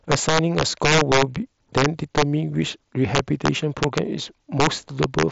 assigning a score will be then determine which rehabilitation programme is most suitable